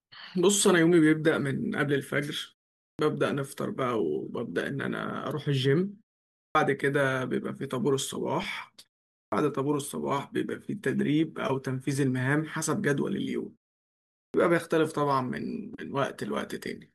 بص انا يومي بيبدأ من قبل الفجر ببدأ نفطر بقى وببدأ ان انا اروح الجيم بعد كده بيبقى في طابور الصباح بعد طابور الصباح بيبقى في تدريب او تنفيذ المهام حسب جدول اليوم بيبقى بيختلف طبعا من من وقت لوقت تاني